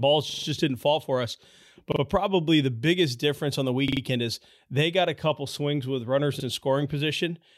balls just didn't fall for us. But probably the biggest difference on the weekend is they got a couple swings with runners in scoring position,